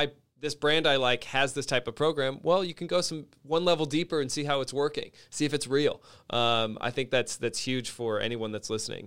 this brand I like has this type of program. Well, you can go some one level deeper and see how it's working, see if it's real. Um, I think that's that's huge for anyone that's listening.